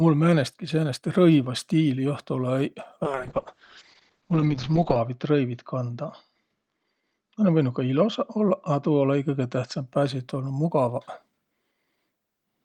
Mul määnestki säänest rõivastiili joht olõ-õiq väegaq. Mullõ miildüs mugavit rõivit kandaq, a naaq võinuq ka ilosaq ollaq, a tuu olõ-õi kõgõ tähtsämb. Pääasi, et olnuq mugavaq.